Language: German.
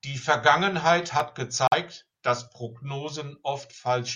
Die Vergangenheit hat gezeigt, dass Prognosen oft falsch